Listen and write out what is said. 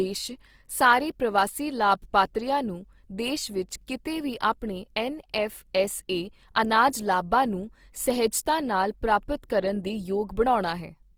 ਉਦੇਸ਼ ਸਾਰੇ ਪ੍ਰਵਾਸੀ ਲਾਭਪਾਤਰੀਆਂ ਨੂੰ ਦੇਸ਼ ਵਿੱਚ ਕੀਤੇ ਵੀ ਆਪਣੇ ਐਨਐੱਫ਼ਐੱਸਏ ਅਨਾਜ ਲਾਭਾਂ ਨੂੰ ਸਹਿਜਤਾ ਨਾਲ ਪ੍ਰਾਪਤ ਕਰਨ ਦੇ ਯੋਗ ਬਣਾਉਣਾ ਹੈ।